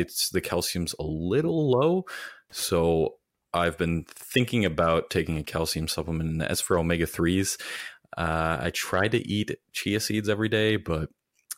it's the calcium's a little low, so I've been thinking about taking a calcium supplement. And as for omega threes, uh, I try to eat chia seeds every day, but